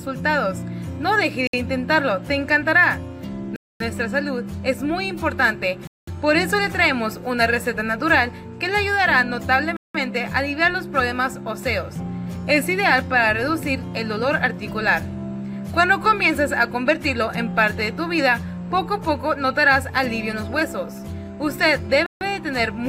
resultados. No deje de intentarlo, te encantará. Nuestra salud es muy importante, por eso le traemos una receta natural que le ayudará notablemente a aliviar los problemas óseos. Es ideal para reducir el dolor articular. Cuando comiences a convertirlo en parte de tu vida, poco a poco notarás alivio en los huesos. Usted debe de tener